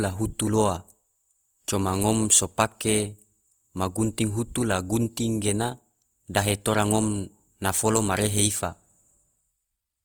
la hutu loa, coma ngom so pake ma gunting hutu la gunting gena dahe tora ngom na folo ma rehe ifa.